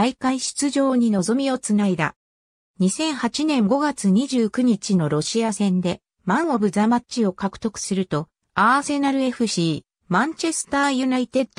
大会出場に望みをつないだ。2008年5月29日のロシア戦でマンオブザマッチを獲得するとアーセナル FC マンチェスターユナイテッ